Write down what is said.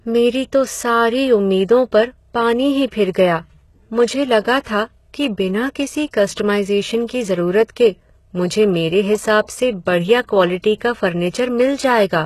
मेरी तो सारी उम्मीदों पर पानी ही फिर गया, मुझे लगा था कि बिना किसी कस्टमाइज़ेशन की ज़रूरत के मुझे मेरे हिसाब से बढ़िया क्वालिटी का फर्नीचर मिल जाएगा।